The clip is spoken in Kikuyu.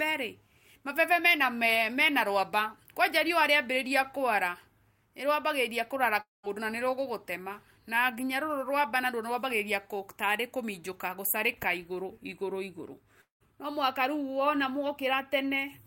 rĩ, mabebe mena rwamba, kwanja riua riambie kwara, nĩ rwambagia kũraraka mũndũ na nĩ rũgũgũtema , na nginya rũrũ wamba nĩ rwambagia kũ tarĩ kũminjukia gũcarĩka ĩgũrũ ĩgũrũ. No mũhaka rĩu mwokĩra tene ,